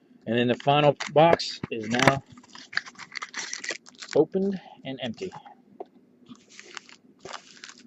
And then the final box is now opened and empty.